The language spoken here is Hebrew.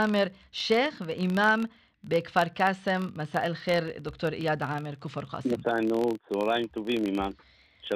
עאמר, שייח ואימאם בכפר קאסם. מסא אל-חיר, דוקטור איאד עאמר, כפר קאסם. מסא אל צהריים טובים, אימאם.